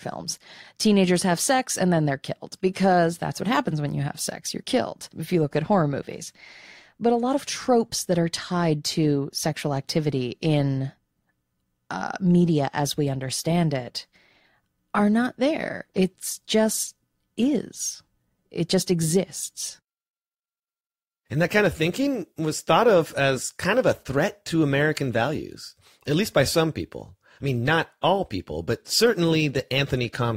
films. Teenagers have sex and then they're killed because that's what happens when you have sex. You're killed if you look at horror movies. But a lot of tropes that are tied to sexual activity in uh, media as we understand it are not there. It's just is, it just exists. And that kind of thinking was thought of as kind of a threat to American values, at least by some people. I mean, not all people, but certainly the Anthony